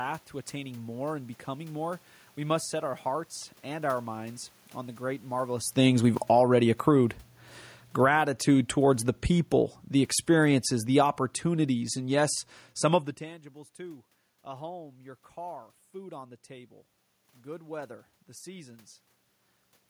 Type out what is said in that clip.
path to attaining more and becoming more, we must set our hearts and our minds on the great marvelous things we've already accrued. Gratitude towards the people, the experiences, the opportunities, and yes, some of the tangibles too a home, your car, food on the table, good weather, the seasons,